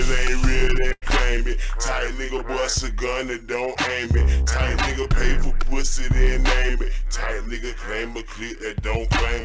ain't real, they claim it. Tight nigga bust a gun and don't aim it. Tight nigga pay for pussy, then name it. Tight nigga claim a clip that don't claim